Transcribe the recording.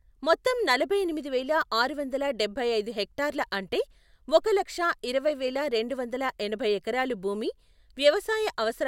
మొత్తం నలభై ఎనిమిది వేల ఆరు వందల డబ్బై ఐదు హెక్టార్ల అంటే, ఒక లక్ష ఇరవై వేల రెండు వందల ఎనభై ఎకరాలు భూమి వ్యవసాయ అవసరాల